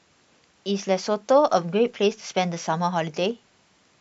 is Lesotho a great place to spend the summer holiday